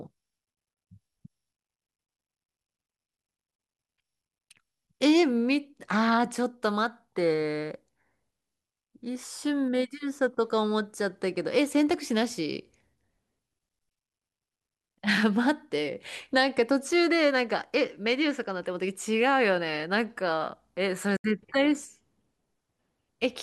う。え、み、ああ、ちょっと待って。一瞬メデューサとか思っちゃったけど、え、選択肢なし 待って。なんか途中で、なんか、え、メデューサかなって思ったけど、違うよね。なんか、え、それ絶対し、え、聞